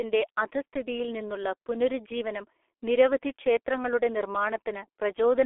അധസ്ഥിതിയില്‍നിന്നുള്ള പുനരുജ്ജീവനം നിരവധി ക്ഷേത്രങ്ങളുടെ നിർമ്മാണത്തിന്